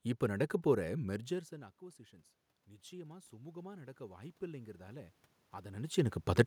இப்போ நடக்கப்போற mergers and acquisitions நிச்சயமா சுமுகமா நடக்க வாய்ப்பில்லைங்றதால அத நனைச்சி எனக்கு